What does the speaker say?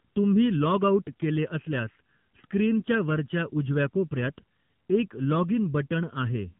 तुम्ही log out केले असल्यास स्क्रीनच्या वरच्या उजव्या कोपऱ्यात एक लॉग इन बटण आहे.